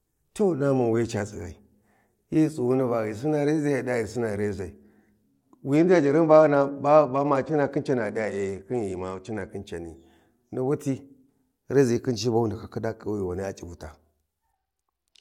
To na mun wiyi ca tsighai, hyi tsughu ni va ghi sina rezai ghi di ya ghi sina regai wi jarhyum ba ba ma cina khin cani ni wuti rezi khin cici ba wu ndaka khida fuwuyu a Civita.